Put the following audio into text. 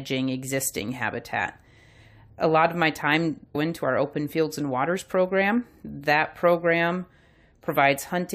existing habitat a lot of my time into our Open Fields and Waters program. That program provides hunting,